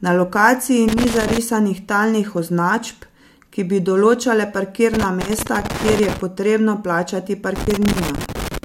Na lokaciji ni zarisanih talnih označb, ki bi določale parkirna mesta, kjer je potrebno plačati parkirnino.